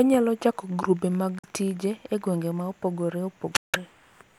wanyalo chako grube mag tije e gwenge ma opogore opogore